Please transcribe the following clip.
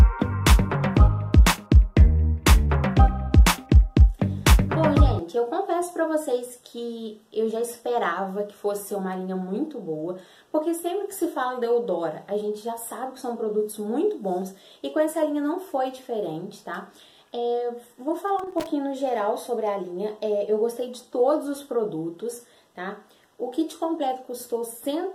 confesso para vocês que eu já esperava que fosse uma linha muito boa, porque sempre que se fala de Eudora, a gente já sabe que são produtos muito bons e com essa linha não foi diferente, tá? É, vou falar um pouquinho no geral sobre a linha. É, eu gostei de todos os produtos, tá? O kit completo custou 130